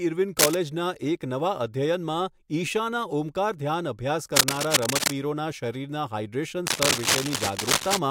Irwin કોલેજના એક નવા અધ્યયનમાં ઈશાના ઓમકાર ધ્યાન અભ્યાસ કરનારા રમતવીરોના શરીરના હાઇડ્રેશન સ્તર વિશેની જાગરૂકતામાં